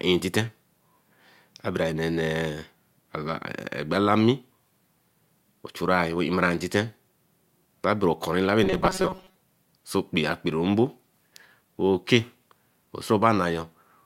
ein intite a bera nene gbela-nmi churai wey amara intite Kabora okun relabin anu ra basen a kpie ka kpee mbor okei sorobanayo